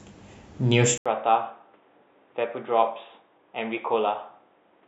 Neostrata Vapodrops and Ricola